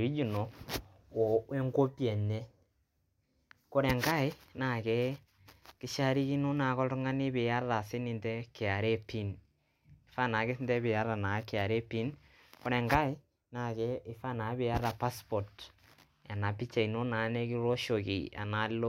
original we ncopy enye. Kore enkae naake kishakinore naake oltung'ani piyata sininje KRA pin, ifaa naake sinje piyata kra pin, ore enkae naake ifaa naa piayata passport ena picha ino naa nekitooshoki enaalo